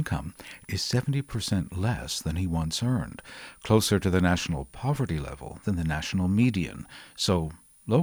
income is 70% less than he once earned, closer to the national poverty level than the national median, so lower